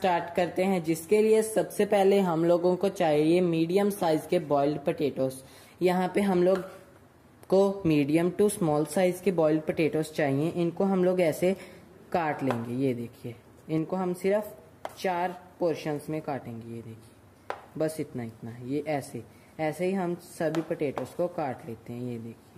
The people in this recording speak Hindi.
स्टार्ट करते हैं जिसके लिए सबसे पहले हम लोगों को चाहिए मीडियम साइज़ के बॉइल्ड पटेटोस यहाँ पे हम लोग को मीडियम टू स्मॉल साइज़ के बॉइल्ड पटेटोस चाहिए इनको हम लोग ऐसे काट लेंगे ये देखिए इनको हम सिर्फ चार पोर्शंस में काटेंगे ये देखिए बस इतना इतना ये ऐसे ऐसे ही हम सभी पटेटोस को काट लेते हैं ये देखिए